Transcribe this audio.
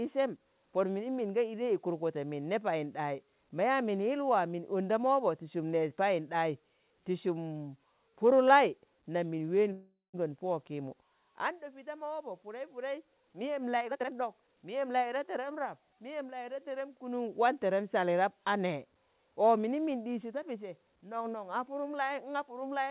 Sem Pon minim min ga idei Kurgute min ne Payinɗai, ma yaa min yil waa min oni da maobo ti sum neez Payinɗai, ti sum Puru lai nam- min weeṇgon Pọ wokimu an ɗobi da mawobo Pudai Pudai, miyem layuk ta terem ɗok, miyem layik da terem rab, miyem layik da terem kunuṇ wan terem sali rab a ne, o̱ minim min ɗijsi da Pise noṇ-noṇ a nga Purum